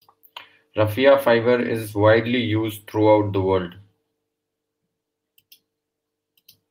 Raffia fibre is widely used throughout the world.